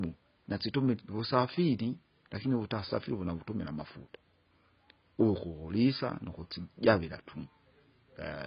nasitumile uvusafiri, lakini uvata safiri uvu navutumila amafuta. Uvu kuvulisa, nukutsijavila tunu,